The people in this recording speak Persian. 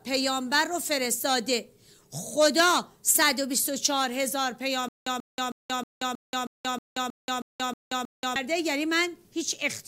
پیامبر رو فرستاده خدا 124 هزار پیامبر کرده یعنی من هیچ